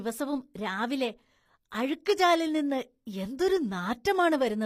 ദിവസവും രാവിലെ അഴുക്കുചാലിൽ നിന്ന് എന്തൊരു നാറ്റമാണ് വരുന്നത്.